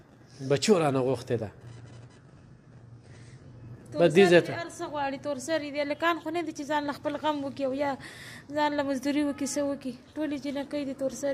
بچو را نه غوښته ده به دې ځای ارسه غواړي تور سری دی لکان خو نه دي چې ځان خپل غم وکي او یا ځان له مزدوري وکي څه وکي ټولې جنکۍ دي تور سری